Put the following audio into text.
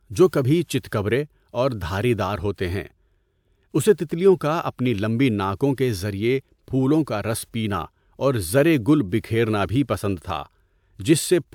جو کبھی چتکبرے اور دھاری دار ہوتے ہیں۔ اسے تتلیوں کا اپنی لمبی ناکوں کے ذریعہ پھولوں کا رس پینا اور زرِ گُل بکھیرنا بھی پسند تھا جس سے